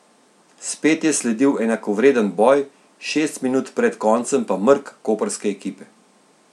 Spet je sledil enakovreden boj, šest minut pred koncem pa mrk koprske ekipe.